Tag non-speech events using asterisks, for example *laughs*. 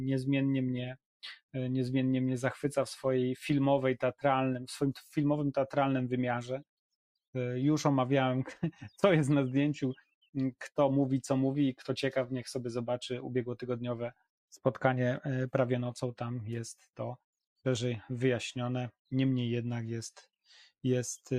Niezmiennie mnie, y, niezmiennie mnie zachwyca w swojej filmowej, teatralnym, w swoim filmowym, teatralnym wymiarze. Już omawiałem, *laughs* co jest na zdjęciu, kto mówi, co mówi, kto ciekaw, niech sobie zobaczy ubiegłotygodniowe spotkanie e, prawie nocą, tam jest to szerzej wyjaśnione. Niemniej jednak jest, jest, e,